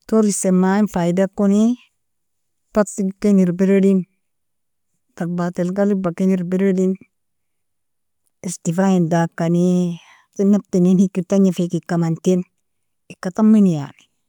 Diktorin semmaa faydakoni, daghtig ken irbiredin, darbat alqaliba ken irbiredin, irtifain dakani, nabd'innie hikir tagnafikea ika amentin, ika tamini yani,